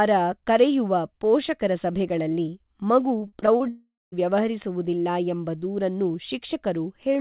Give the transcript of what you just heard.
ಕರೆಯುವ ಪೋಷಕರ ಸಭೆಗಳಲ್ಲಿ ಮಗು ಪ್ರೌಢವಾಗಿ ವ್ಯವಹರಿಸುವುದಿಲ್ಲ ಎಂಬ ದೂರನ್ನು ಶಿಕ್ಷಕರು